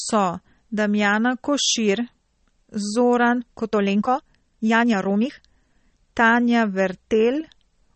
so Damjana Košir, Zoran Kotolenko, Janja Romih, Tanja Vertelj,